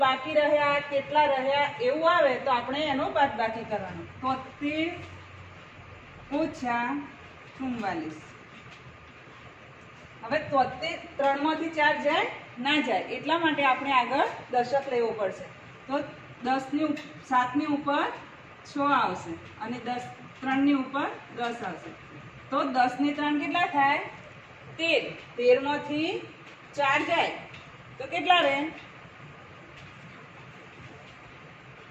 બાકી રહ્યા કેટલા રહ્યા એવું આવે તો આપણે એનો બાદ બાકી કરવાનો તોતેર ઓછા ચુમ્માલીસ હવે તોતેર ત્રણમાંથી ચાર જાય ના જાય એટલા માટે આપણે આગળ દશક લેવો પડશે તો દસની સાતની ઉપર છ આવશે અને દસ ત્રણની ઉપર દસ આવશે તો દસની ત્રણ કેટલા થાય તેર તેરમાંથી ચાર જાય તો કેટલા રહે